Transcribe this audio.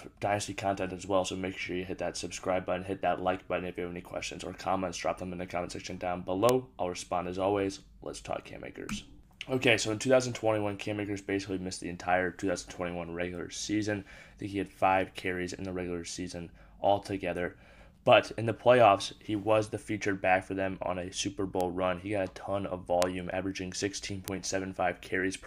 dynasty content as well. So make sure you hit that subscribe button, hit that like button if you have any questions or comments. Drop them in the comment section down below. I'll respond as always. Let's talk Cam Akers. Okay, so in 2021, Cam Akers basically missed the entire 2021 regular season. I think he had five carries in the regular season altogether. But in the playoffs, he was the featured back for them on a Super Bowl run. He got a ton of volume, averaging 16.75 carries per